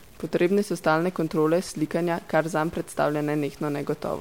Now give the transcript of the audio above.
Potrebne so stalne kontrole, slikanja, kar zanj predstavlja nenehno negotovost.